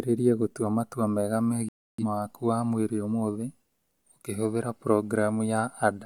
wambĩrĩrie gũtua matua mega megiĩ waku wa mwĩrĩ ũmũthĩ, ũkĩhũthĩra programu ya Ada.